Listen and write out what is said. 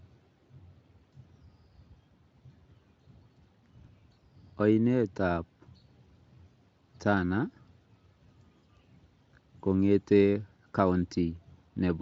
Oinetab Tana kongete kaunti nebo